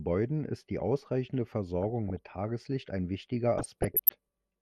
Gebäuden ist die ausreichende Versorgung mit Tageslicht ein wichtiger Aspekt.